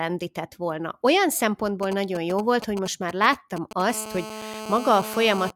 lendített volna. Olyan szempontból nagyon jó volt, hogy most már láttam azt, hogy maga a folyamat